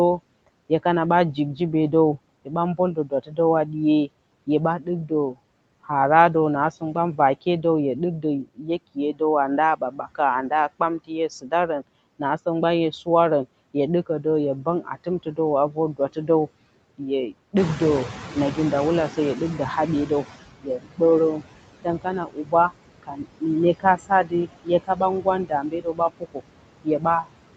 na ɓa jik jibedǝwmbǝldǝe dwattɨdǝw a ɗiye, hyeɓa ɗikdǝw haradǝw nasǝ mgban vakye he ɗikdǝw yekiyedǝw na nda a ɓakɓakǝ na a kpamti hye sɨdarǝn nasǝ mgban hye sɨwarǝn hye ɗikkǝ ǝ hye ɓǝng atímtɨdǝw a vǝr dwatɨdǝw hye ɗikdǝ nagindawulesǝ hye ɗikdǝ haɓyedǝw hye gbǝrǝn tǝn kana huba me ka saa hye ka ɓa nguwa ndambedǝw ɓa pukǝ hye ɓa